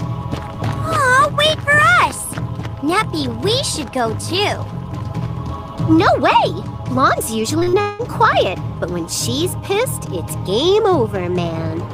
Aw, wait for us! Neppy, we should go too. No way! Mom's usually nice and quiet, but when she's pissed, it's game over, man.